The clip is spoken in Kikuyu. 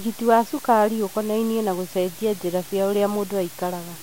ũrigiti wa cukari ũkonainie na gũcenjia njĩra cia ũrĩa mũndũ aikaraga